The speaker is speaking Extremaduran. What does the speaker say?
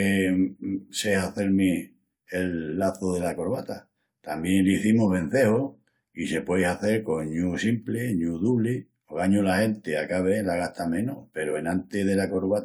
sé hazel-mi el lazu dela corvata. Tamién l'zimus venceju i se puei hazel con ñúu simpli i ñúu dupli. Ogañu la genti a ca vés la gasta menus peru enantis dela corvata